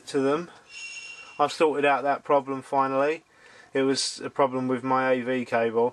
to them. I've sorted out that problem finally. It was a problem with my AV cable,